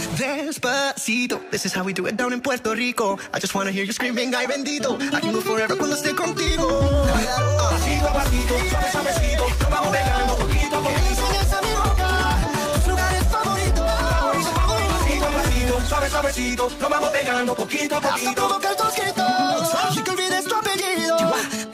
Despacito, this is how we do it down in Puerto Rico. I just wanna hear you screaming, ay bendito. I can go forever cuando esté contigo. Come suavecito, vamos pegando poquito a poquito. Hasta provocar sin que olvides tu apellido.